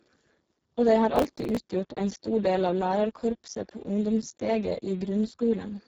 Og dei har alltid utgjort ein stor del av lærarkorpset på ungdomssteget i grunnskulen.